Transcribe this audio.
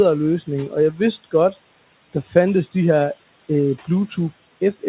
løsning. Og jeg vidste godt, der fandtes de her øh, Bluetooth